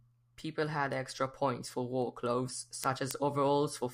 People had extra points for work clothes, such as overalls for